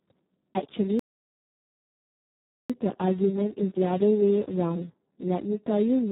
actually the argument is the other way round let me tell you